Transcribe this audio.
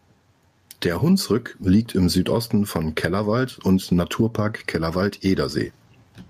Der Hunsrück liegt im Südosten von Kellerwald und Naturpark Kellerwald-Edersee.